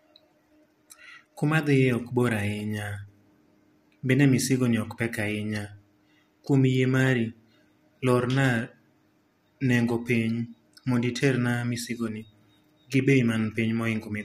Kuma adhiye ok bor ahinya. Bende misigo ni ok pek ahinya. Kuom yie mari, lorna nengo piny, mondo iterna misigo ni gi bei mani piny mohingo ma